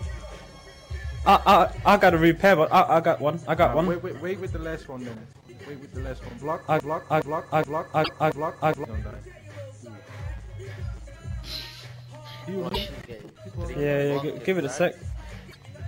I, I, I got a repair but I, I got one. I got uh, one. Wait, wait, wait with the last one then. Wait with the last one. Block. I gonna die. You, you, you, yeah, yeah. Give, give it a sec.